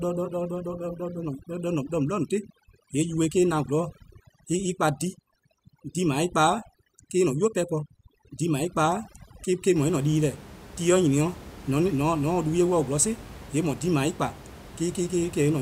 'de :on 'bli :on 'ti-a, :yee' yuh+ me-: en na 'zorn-dih en koa 'dheh+, 'dheh+ :dao' en kpa-a' me-: en-a' 'nynuu-a 'pehn ken, 'dheh+ :dao' en kpa-' me-: no en-' dii-deh, mor ti nyni 'o :mor se du 'ye on se 'aorn 'si, :yee' eh :mor 'dheh+ :dao eh kpa-' mo-: